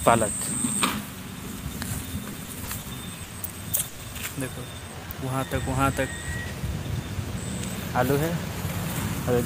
पालक देखो वहाँ तक वहाँ तक आलू है और